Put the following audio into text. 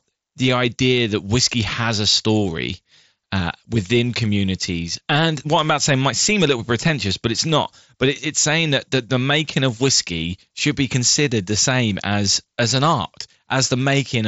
the idea that whiskey has a story uh, within communities. And what I'm about to say might seem a little pretentious, but it's not. But it, it's saying that, that the making of whiskey should be considered the same as as an art as the making